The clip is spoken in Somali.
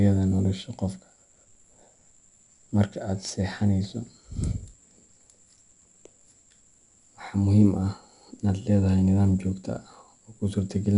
tayada nolosha qofka. Marka aad seexanayso, waxaa muhiim ah inaad leedahay nidaam joogto ah oo kuu suurtagelinaya